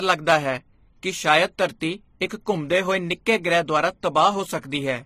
ਲੱਗਦਾ ਹੈ ਕਿ ਸ਼ਾਇਦ ਧਰਤੀ ਇੱਕ ਘੁੰਮਦੇ ਹੋਏ ਨਿੱਕੇ ਗ੍ਰਹਿ ਦੁਆਰਾ ਤਬਾਹ ਹੋ ਸਕਦੀ ਹੈ।